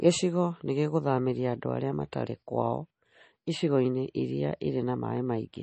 Gĩcigo nĩ gĩgũthamĩria andũ arĩa matarĩ kwaao icigo-inĩ iria irĩ na maaĩ maingĩ